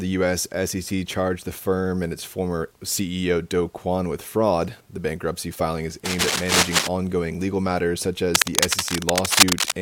the U.S. SEC charged the firm and its former CEO Do Kwon with fraud. The bankruptcy filing is aimed at managing ongoing legal matters such as the SEC lawsuit